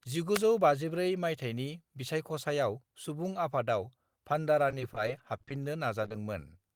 1954 माइथायनि बिसायख'सायाव सुबुं आफादाव भंडारानिफ्राय हाबफिननो नाजादों मोन